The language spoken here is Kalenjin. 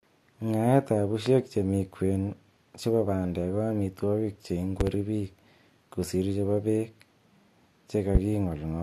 Ngaet ab bushek chemi kwen chebo bandek ko amitwogik che ingwori bik kosir chebo beek che ka king'olng'ol.